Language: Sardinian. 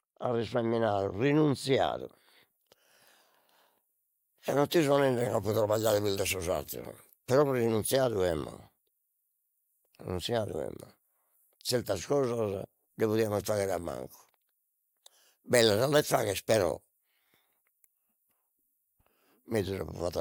azis camminadu, renunziadu, eo non ti so nende chi no apo trabagliadu pius de sos atteros, però renunziadu emmo, renunziadu emmo, zertas cosas nde podiamus fagher a mancu, bellas a las fagher però, menzus apo fattu